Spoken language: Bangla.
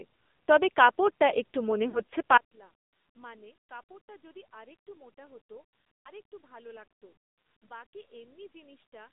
তবে কাপড়টা একটু মনে হচ্ছে, পাতলা, মানে কাপড়টা যদি আরেকটু মোটা হত, আরেকটু ভালো লাগত, বাকি এমনি জিনিসটা